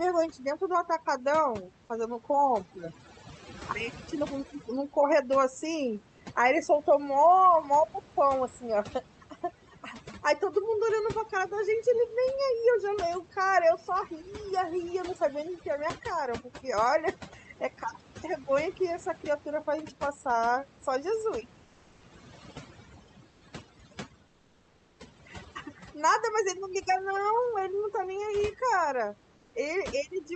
vergonha, a gente dentro do atacadão, fazendo compra. Aí a gente no, num num corredor assim, aí ele soltou mó, mó bufão assim, ó. Aí todo mundo olhando pra cara da gente, ele nem aí, eu já eu, cara, eu só ria, ria, não sabia onde enfiar minha cara, porque olha, é cara de vergonha que essa criatura faz a gente passar, só Jesus. Nada, mas ele não liga, não, ele não tá nem aí, cara. Ele, ele